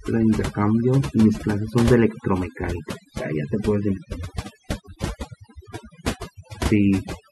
de intercambio y mis clases son de electromecánica. O sea, ya te puedes imaginar. Sí,